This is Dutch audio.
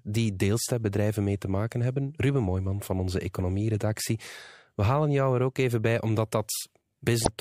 die die bedrijven mee te maken hebben. Ruben Mooijman van onze economieredactie. We halen jou er ook even bij, omdat dat businessmodel